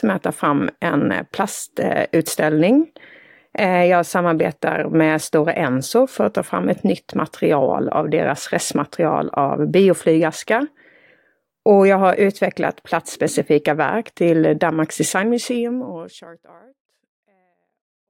med att ta fram en plastutställning. Eh, jag samarbetar med Stora Enso för att ta fram ett nytt material av deras restmaterial av bioflygaska. Och jag har utvecklat platsspecifika verk till Danmarks Design Museum och Chart Art. Eh,